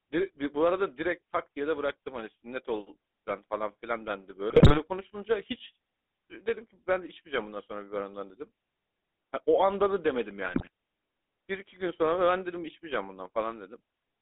Dire- bir- bu arada direkt tak diye de bıraktım hani sünnet ol lan falan filan dendi böyle. Öyle konuşulunca hiç dedim ki ben de içmeyeceğim bundan sonra biberondan dedim. Ha, o anda da demedim yani. Bir iki gün sonra ben dedim içmeyeceğim bundan falan dedim.